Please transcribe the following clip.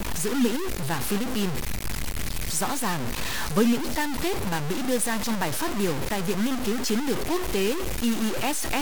giữa Mỹ và Philippines. Rõ ràng, với những cam kết mà Mỹ đưa ra trong bài phát biểu tại Viện Nghiên cứu Chiến lược Quốc tế IISS e e